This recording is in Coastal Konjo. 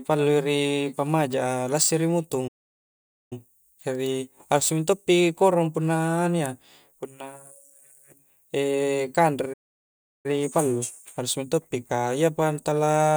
pallu i ri pammaja a lassiri i mutung jari harus minto pi korong punna anu iya punna kanre ri pallu harus mintoppi ka iapa na tala